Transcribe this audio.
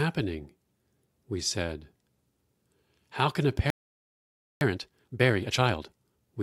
happening? We said. How can a parent bury a child? We